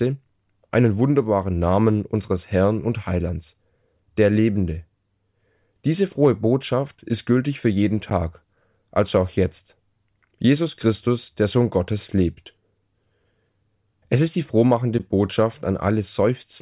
einen wunderbaren Namen unseres Herrn und Heilands, der Lebende. Diese frohe Botschaft ist gültig für jeden Tag, also auch jetzt. Jesus Christus, der Sohn Gottes, lebt. Es ist die frohmachende Botschaft an alle Seufzenden